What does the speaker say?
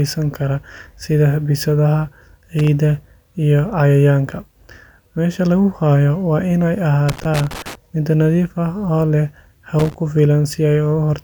geysan kara sida bisadaha, eyda, iyo cayayaanka. Meesha lagu hayo waa inay ahaataa mid nadiif ah oo leh hawo ku filan si ay uga